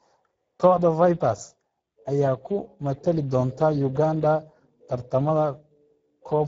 Kooxda Vipers ayaa u matali doonta Uganda tartamada